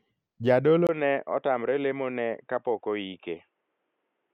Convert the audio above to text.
Jadolo ne otamre lemo ne kapok oike.